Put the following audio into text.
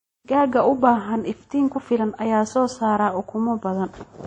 Digaagga u baahan iftiin ku filan ayaa soo saara ukumo badan.